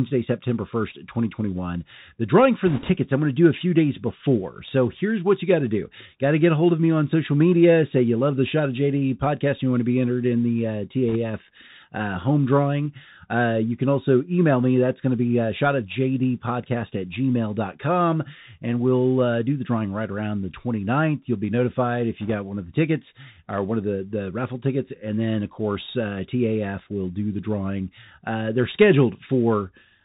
Wednesday, September 1st, 2021. The drawing for the tickets I'm going to do a few days before. So here's what you got to do got to get a hold of me on social media, say you love the Shot of JD podcast, and you want to be entered in the uh, TAF uh, home drawing. Uh, you can also email me. That's going to be uh, shot at jdpodcast at gmail.com. And we'll uh, do the drawing right around the 29th. You'll be notified if you got one of the tickets or one of the, the raffle tickets. And then, of course, uh, TAF will do the drawing. Uh, they're scheduled for.